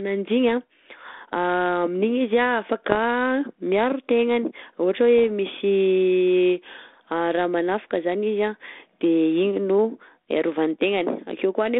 aminanjy igny anh amin'igny izy anh afaka miaro tegnany, ohatra hoe misy raha manafika zany izy anh de igny no iarovany tegnany, akeo koa